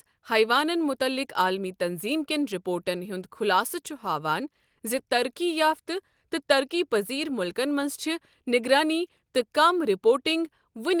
حیوانن متعلق عالمی تنظیم کین رِپورٹن ہُند خُلاصہٕ چُھ ہاوان زِ ترقی یافتہٕ تہٕ ترقی پذیر مُلکن منز چِھ نگرٲنی تہٕ کم رپورٹنگ ؤنِہ